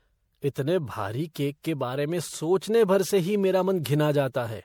इतने भारी केक के बारे में सोचने भर से ही मेरा मन घिन्ना जाता है।